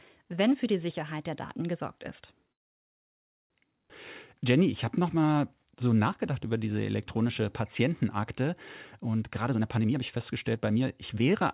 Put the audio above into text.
wenn für die Sicherheit der Daten gesorgt ist. Jenny, ich habe noch mal so nachgedacht über diese elektronische Patientenakte. Und gerade so in der Pandemie habe ich festgestellt, bei mir, ich wäre